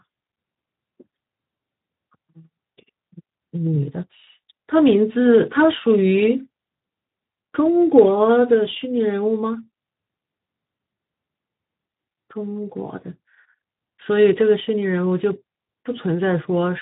女的，她名字她属于中国的虚拟人物吗？中国的。所以这个虚拟人物就不存在说